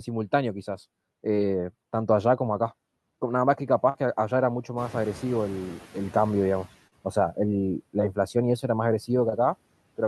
simultáneo quizás, eh, tanto allá como acá. Co- Nada más que capaz que a- allá era mucho más agresivo el, el cambio, digamos. O sea, el, la inflación y eso era más agresivo que acá, pero